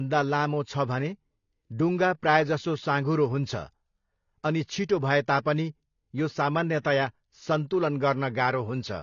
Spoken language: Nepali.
लामो छ भने, डुङ्गा प्रायजसो साँघुरो हुन्छ, अनि छिटो भए तापनि यो सामान्यतया सन्तुलन गर्न गाह्रो हुन्छ।